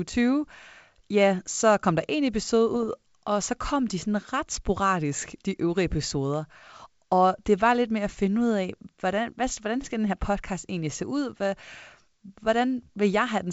2020, ja, så kom der en episode ud, og så kom de sådan ret sporadisk, de øvrige episoder. Og det var lidt med at finde ud af, hvordan, hvad, hvordan skal den her podcast egentlig se ud? Hvad, hvordan vil jeg have, den